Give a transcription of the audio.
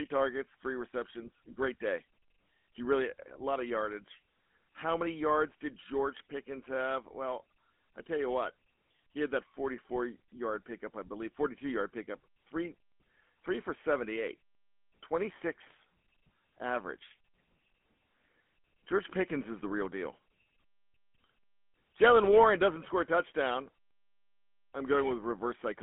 targets, three receptions. Great day. He really a lot of yardage. How many yards did George Pickens have? Well, I tell you what, he had that 44 yard pickup, I believe, 42 yard pickup, three, three for 78, 26 average. George Pickens is the real deal. Jalen Warren doesn't score a touchdown. I'm going with reverse